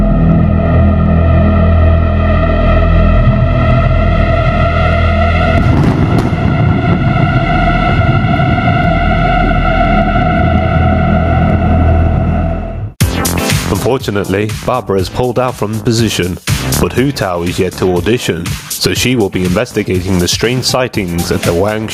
Fortunately, Barbara is pulled out from the position, but Hu Tao is yet to audition, so she will be investigating the strange sightings at the Wangshu